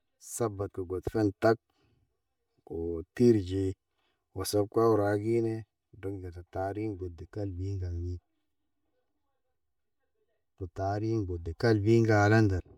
saba ke god fen tag, oo tirji oseb kow ragi ne, tog be to tari ŋgo de kalɓi ndaŋɲi. O tari ŋgode kalbi ŋgale nde.